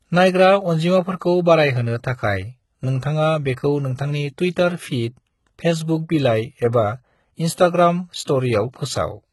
नायग्रा अनजिमाफोरखौ बारायहोनो थाखाय नोंथाङा बेखौ नोंथांनि ट्विटार फीड, फेसबुक बिलाय एबा इंस्टाग्राम स्टरियाव फोसाव।